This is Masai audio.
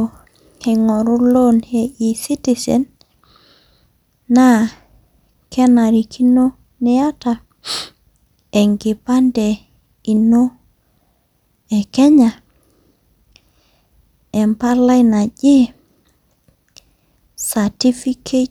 aing'oru loan e eCitizen, naa kenarikino niata enkipande ino e Kenya, empalai naji certificate